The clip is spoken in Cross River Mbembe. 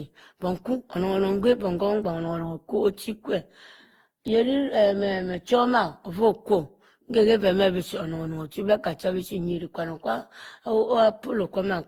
bong kwo onongho okwu ochi kwe yeri chioma ovoh kwo onhe hey beh bi shi onongho onongho ochi beh kah cha bi shi kwa apouo kwaman